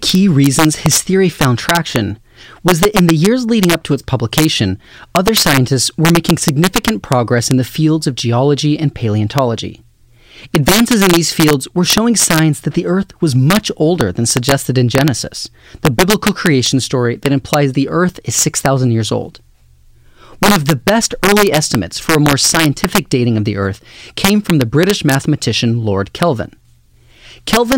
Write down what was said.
key reasons his theory found traction was that in the years leading up to its publication, other scientists were making significant progress in the fields of geology and paleontology. Advances in these fields were showing signs that the earth was much older than suggested in Genesis, the biblical creation story that implies the earth is 6,000 years old. One of the best early estimates for a more scientific dating of the earth came from the British mathematician Lord Kelvin. Kelvin